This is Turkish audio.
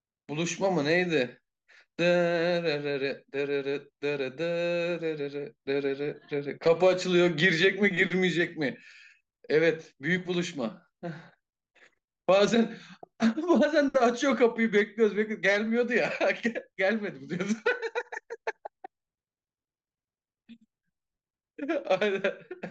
Buluşma mı neydi? Dırırırı, dırırı, dırı, dırırırı, dırırı, dırı. Kapı açılıyor. Girecek mi, girmeyecek mi? Evet, büyük buluşma. Bazen bazen de açıyor kapıyı bekliyoruz bekliyoruz. Gelmiyordu ya. Gel- Gelmedi mi diyoruz. Aynen.